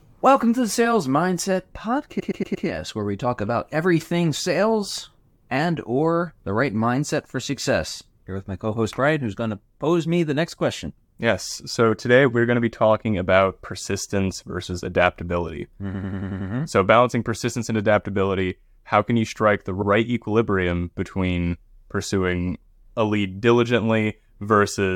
Welcome to the Sales Mindset Podcast, where we talk about everything sales and or the right mindset for success. Here with my co-host Brian, who's going to pose me the next question. Yes. So today we're going to be talking about persistence versus adaptability. Mm-hmm. So balancing persistence and adaptability, how can you strike the right equilibrium between pursuing a lead diligently versus